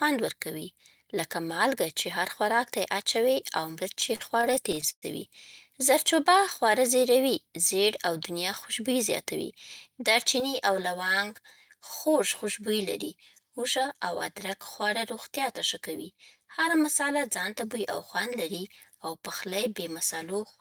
خوند ورکوي. لکه مالګه چې هر خوراک ته اچوو، او مرچ چې خواړه تېزوي. زردچوبه خواړه ژیړوي، زیره او دڼیا خوشبویي زیاتوي. دارچیني او لونګ خوږ خوشبو لري. هوږه او ادرک خواړه روغتیا ته ښه کوي. هره مساله ځانته بوی او خوند لري، او پخلی بې له مصالو خوند نه